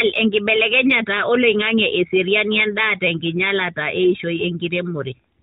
enkibelekenyata oloingange eseriani endaa tenkinyialata eishoi enkiremore.